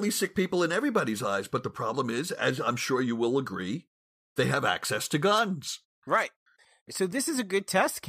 sick people in everybody's eyes, but the problem is, as I'm sure you will agree, they have access to guns. Right. So this is a good test